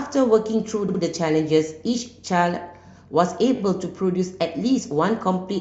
after working through the challenges each child was able to produce at least one complete